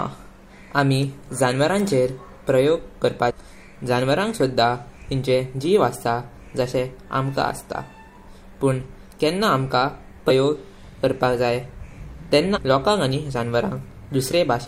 आमी जानवरांचर प्रयोग करूनकय जानवरांग सुध्दा तीं चें जीव अस्ता जशे आमकां अस्ता। पण केंना आमकां प्रयोग करूनक जाय, तेन्ना लोकांग आनी जँवारांग दुसरे भाषें